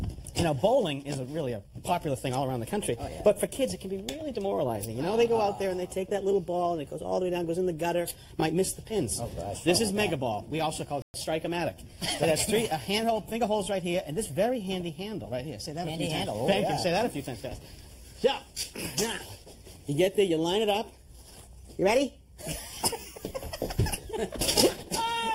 You know, bowling is a really a popular thing all around the country. Oh, yeah. But for kids, it can be really demoralizing. You know, they go out there and they take that little ball and it goes all the way down, goes in the gutter, might miss the pins. Oh, gosh. This oh, is mega ball. We also call it strike-o-matic. It has three a handhold, finger holes right here, and this very handy handle right here. Say that handy a few handle. times. Oh, Thank yeah. you. Say that a few times fast. So, now, you get there, you line it up. You ready?